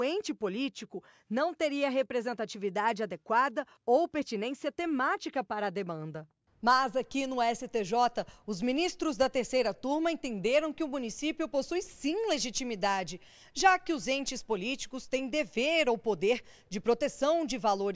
ente político não teria representatividade adequada ou pertinência temática para a demanda. Mas aqui no STJ, os ministros da terceira turma entenderam que o município possui sim legitimidade, já que os entes políticos têm dever ou poder de proteção de valores